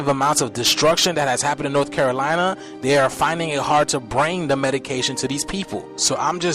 amounts of destruction that has happened in North Carolina, they are finding it hard to bring the medication to these people. So I'm just